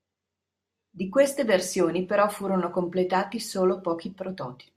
Di queste versioni però furono completati solo pochi prototipi.